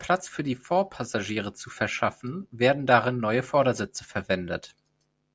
Platz für die Fond-Passagiere zu verschaffen, werden darin neue Vordersitze verwendet.